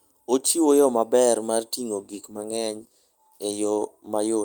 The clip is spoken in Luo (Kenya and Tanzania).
Ochiwo yo maber mar ting'o gik mang'eny e yo mayot.